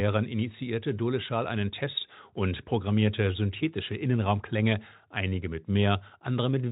klären, initiierte Doleschal einen Test und programmierte synthetische Innenraumklänge, einige mit mehr, andere mit